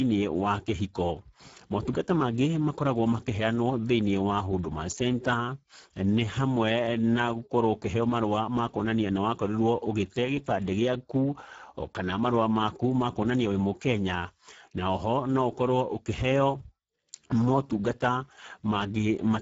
thĩiniĩ wa kĩhiko, motungata mangĩ makoragwo makĩheanwo thĩiniĩ wa Huduma Centre nĩ hamwe na gũkorwo ũkĩheo marua ma kwonania nĩ wakorirwo ũgĩte gĩbandĩ gĩaku , kana marua maku makwonania wĩ mũkenya, na oho no ũkorwo ũkĩheo motungata mangĩ